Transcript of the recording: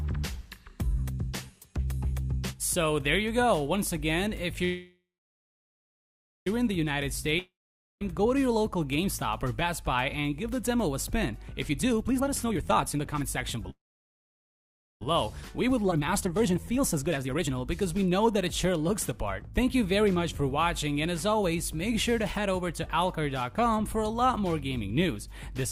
So there you go. Once again, if you're in the United States go to your local GameStop or Best Buy and give the demo a spin. If you do, please let us know your thoughts in the comment section below. We would love remastered version feels as good as the original because we know that it sure looks the part. Thank you very much for watching and as always, make sure to head over to altchar.com for a lot more gaming news. This